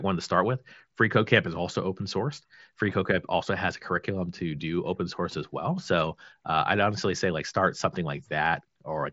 one to start with. Free Code Camp is also open sourced. Free Code Camp also has a curriculum to do open source as well. So uh, I'd honestly say like start something like that or like